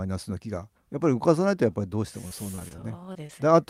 イナスの気がやっぱり動かさないとやっぱりどうしてもそうなるよね。で、ね、あ